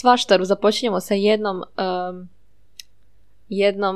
svaštaru započinjemo sa jednom jednom